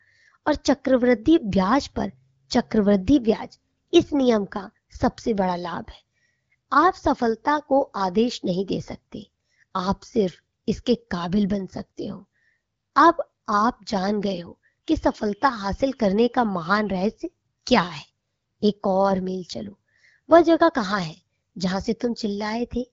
और चक्रवृद्धि ब्याज पर चक्रवृद्धि ब्याज इस नियम का सबसे बड़ा लाभ है आप सफलता को आदेश नहीं दे सकते आप सिर्फ इसके काबिल बन सकते हो आप आप जान गए हो कि सफलता हासिल करने का महान रहस्य क्या है एक और मील चलो वह जगह कहाँ है जहां से तुम चिल्लाए थे